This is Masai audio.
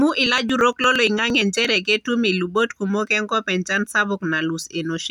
ilajurrok loloing`ang`e nchere ketum ilubot kumok enkop enchan sapuk nalus